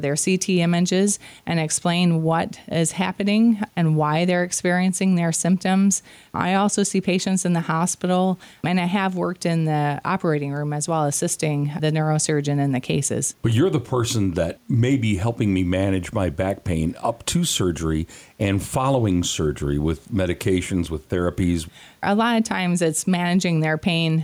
their CT images and explain what is happening and why they're experiencing their symptoms. I also see patients in the hospital and I have worked in the operating room as well, assisting the neurosurgeon in the cases. But you're the person that may be helping me manage my back pain up to surgery and following surgery with medications, with therapies. A lot of times it's managing their pain,